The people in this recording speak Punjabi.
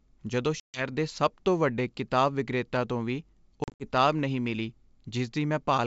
ਜਦੋਂ ਸ਼ਹਿਰ ਦੇ ਸਭ ਤੋਂ ਵੱਡੇ ਕਿਤਾਬ ਵਿਕਰੇਤਾ ਤੋਂ ਵੀ ਉਹ ਕਿਤਾਬ ਨਹੀਂ ਮਿਲੀ ਜਿਸ ਦੀ ਮੈਂ ਭਾਲ